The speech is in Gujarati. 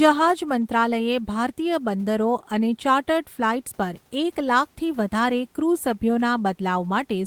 જહાજ મંત્રાલયે ભારતીય બંદરો અને ચાર્ટર્ડ ફ્લાઇ્ટસ પર એક લાખથી વધારે ક્રૂ સભ્યોના બદલાવ માટે